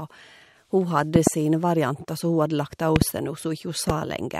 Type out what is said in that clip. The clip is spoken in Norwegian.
Og hun hadde sine varianter som hun hadde lagt av seg nå, som ikke hun sa lenger.